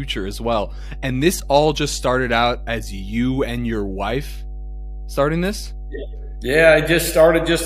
future as well. And this all just started out as you and your wife starting this? Yeah, it just started just